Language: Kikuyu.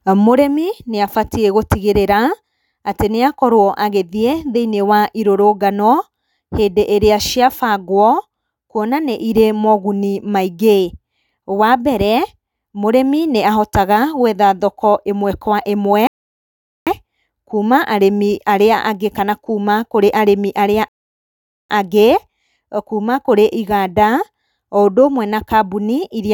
Mũrĩmi nĩ abatiĩ gũtigĩrĩra atĩ nĩ akorwo agĩthiĩ thĩiniĩ wa irũrũngano hĩndĩ ĩrĩa ciabangwo kuona nĩ irĩ moguni maingĩ. Wa mbere, mũrĩmi nĩ ahotaga gwetha thoko ĩmwe kwa ĩmwe kuma arĩmi arĩa angĩ kana kuma kũrĩ arĩmi arĩa angĩ, kuma kũrĩ iganda, o ũndũ ũmwe na kambuni iria